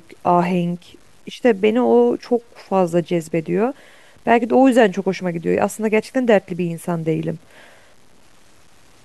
ahenk işte beni o çok fazla cezbediyor. Belki de o yüzden çok hoşuma gidiyor. Aslında gerçekten dertli bir insan değilim.